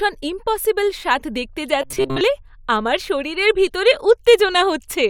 Impossible সাত দেখতে যাচ্ছি বলে আমার শরীরের ভিতরে উত্তেজনা হচ্ছে!